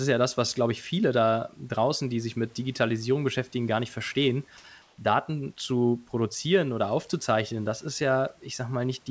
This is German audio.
ist ja das, was, glaube ich, viele da draußen, die sich mit Digitalisierung beschäftigen, gar nicht verstehen. Daten zu produzieren oder aufzuzeichnen, das ist ja, ich sag mal, nicht die